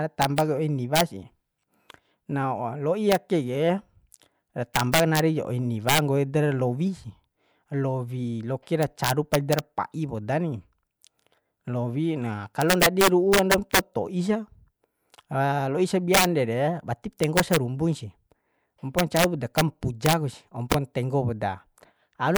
tamba kai oi niwa sih lo'i ake ke ra tamba kanari ja oi niwa nggori ede re lowi sih lowi lokir caru paidar pa'i poda ni lowi na kalo ndadi ru'u ando toto'i sa lo'i sabia ande re watip tenggo sarumbun sih ampon caru poda kampuja ku sih ampon tenggo poda alum